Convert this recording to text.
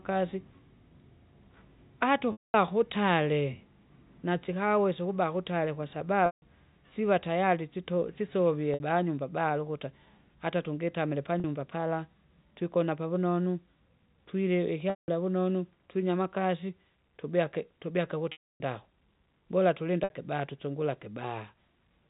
sinamakasi. Ataukuba kutale, nasikawesa ukuba kutale kwasababu, sivatayari sito- sisovie vanyumba balukuta, atatungitile panyumba pala, twikona pavunonu, twile ikyakula vunonu, tuinywe amakasi, tubyake tubyake vutalindao. Bora tulinda kiba tusungura kibaa.